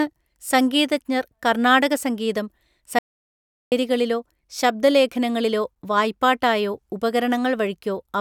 സംഗീതജ്ഞർ കർണാടക സംഗീതം കച്ചേരികളിലോ ശബ്ദലേഖനങ്ങളിലോ വായ്പ്പാട്ടായോ ഉപകരണങ്ങള്‍ വഴിക്കോ